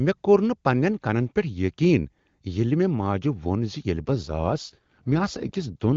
مےٚ کوٚر نہ پننین کنن پیٹھ یقین ییٚلہ مےٚ ماجہ ووٚن ز ییٚلہ بہٕ زاس، مےٚ آسہٕ أکس دۄن